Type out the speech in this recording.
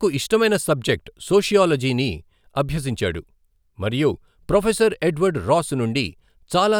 ఇష్టమైన సబ్జెక్ట్, సోషియాలజీని అభ్యసించాడు, మరియు ప్రొఫెసర్ ఎడ్వర్డ్ రాస్ నుండి చాలా